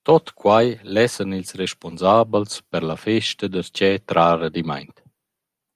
Tuot quai lessan ils respunsabels per la festa darcheu trar adimmaint.